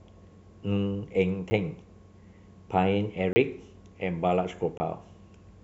Ng Eng Teng Paine Eric and Balraj Gopal